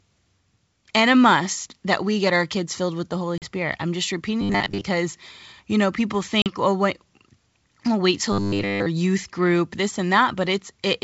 and a must that we get our kids filled with the Holy Spirit. I'm just repeating that because, you know, people think, oh, what we will wait till later, youth group, this and that, but it's, it,